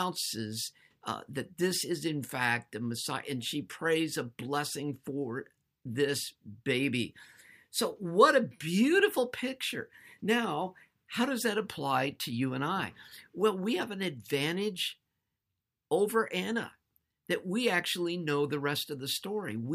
announces uh, that this is in fact the Messiah, and she prays a blessing for this baby. So, what a beautiful picture. Now, how does that apply to you and I? Well, we have an advantage over Anna that we actually know the rest of the story. We